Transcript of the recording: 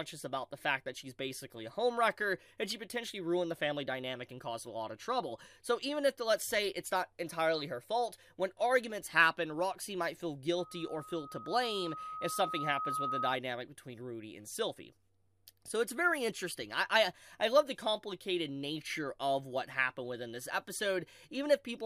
about the fact that she's basically a homewrecker, and she potentially ruined the family dynamic and caused a lot of trouble. So even if, the, let's say, it's not entirely her fault, when arguments happen, Roxy might feel guilty or feel to blame if something happens with the dynamic between Rudy and Sylphie. So it's very interesting. I, I, I love the complicated nature of what happened within this episode. Even if people